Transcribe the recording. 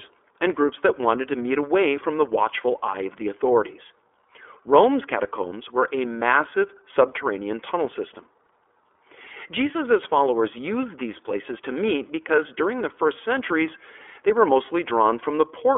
and groups that wanted to meet away from the watchful eye of the authorities. Rome's catacombs were a massive subterranean tunnel system. Jesus' followers used these places to meet because during the first centuries, they were mostly drawn from the poorer